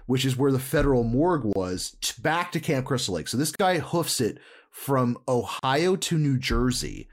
which is where the federal morgue was back to Camp Crystal Lake. So this guy hoofs it from Ohio to New Jersey,